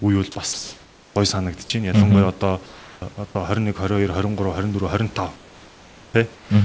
үе бол бас гой санагдаж байна. Ялангуяа одоо одоо 21, 22, 23, 24, 25 тий.